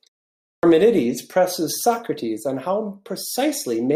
Parmenides presses Socrates on how precisely many